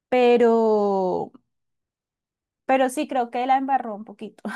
pero, pero sí creo que la embarró un poquito.